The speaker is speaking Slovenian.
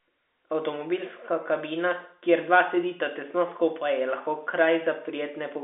Avtomobilska kabina, kjer dva sedita tesno skupaj, je lahko kraj za prijetne